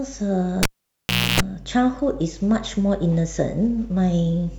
err childhood is much more innocent mine